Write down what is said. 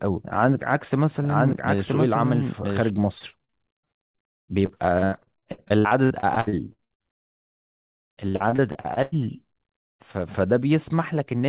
قوي عندك عكس مثلا سوق العمل في- خارج مصر بيبقى العدد اقل العدد اقل ف... فده بيسمح لك ان